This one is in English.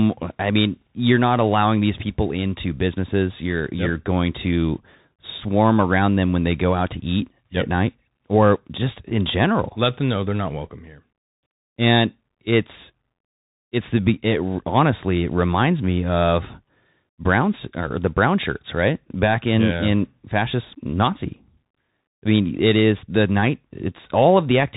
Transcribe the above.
them i mean you're not allowing these people into businesses you're yep. you're going to swarm around them when they go out to eat yep. at night or just in general let them know they're not welcome here and it's it's the it honestly it reminds me of browns or the brown shirts right back in yeah. in fascist nazi I mean, it is the night. It's all of the